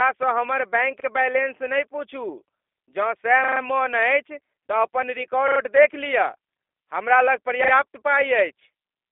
हमर bank balance नहि पूछू। जँ सैह मन अछि तँ अपन रिकॉर्ड देखि लियऽ। हमरा लग पर्याप्त पाइ अछि।